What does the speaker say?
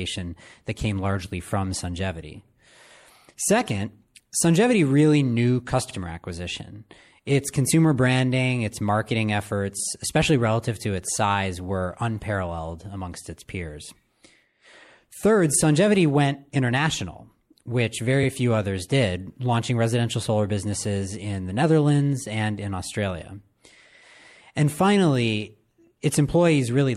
innovation that came largely from Sungevity. Second, Sungevity really knew customer acquisition. Its consumer branding, its marketing efforts, especially relative to its size, were unparalleled amongst its peers. Third, Sungevity went international, which very few others did, launching residential solar businesses in the Netherlands and in Australia. And finally, its employees really